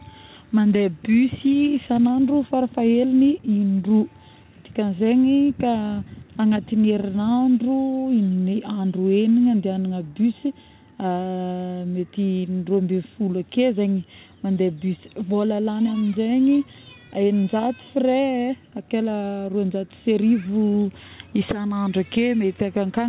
Mande bus isanandro farafaheligny in-droa agnaty herinandro andro enigny andiagnana bus˂hesitation˃ mety in-droambinifolo ake zegny mande bus, vôla lagny aminjagny enin-jato frais eo, roanjato sy arivo isan'andro ake mety ankagnikagny